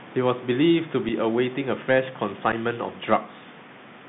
he was believed to be awaiting a fresh consignment of drugs